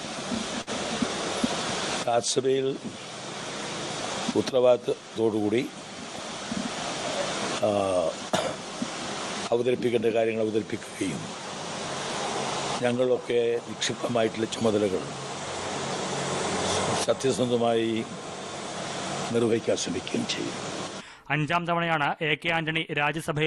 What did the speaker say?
രാജ്യസഭയിൽ ഉത്തരവാദിത്തത്തോടുകൂടി അവതരിപ്പിക്കേണ്ട കാര്യങ്ങൾ അവതരിപ്പിക്കുകയും ഞങ്ങളൊക്കെ നിക്ഷിപ്തമായിട്ടുള്ള ചുമതലകൾ സത്യസന്ധമായി നിർവഹിക്കാൻ ശ്രമിക്കുകയും ചെയ്യും അഞ്ചാം തവണയാണ് എ കെ ആന്റണി രാജ്യസഭയിലേക്ക്